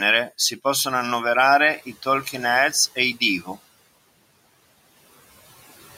si possono annoverare i Talking Heads e i Devo.